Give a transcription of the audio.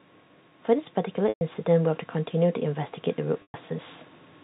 for this particular incident we have to continue to investigate the root causes